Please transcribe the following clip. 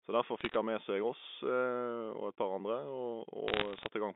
Så derfor fikk han med seg oss og et par andre og og satte i gang